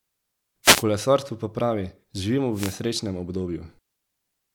O kolesarstvu pa pravi: 'Živimo v nesrečnem obdobju.